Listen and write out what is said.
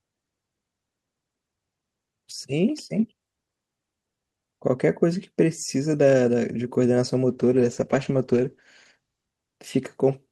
Sim, sim. Qualquer coisa que precisa da, da- de coordenação motora, dessa parte motora, fica